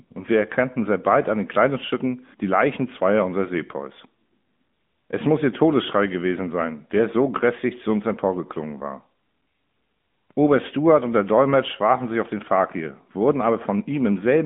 und wir erkannten sehr bald an den kleinen Stücken die Leichen zweier unserer Sepoys. Es muss ihr Todesschrei gewesen sein, der so grässlich zu uns emporgeklungen war. Oberstuart und der Dolmetsch warfen sich auf den Fakir, wurden aber von ihm im selben